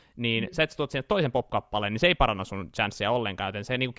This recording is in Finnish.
niin se, että sä tuot sinne toisen popkappaleen, niin se ei paranna sun chanssia ollenkaan, joten se kuin, niinku,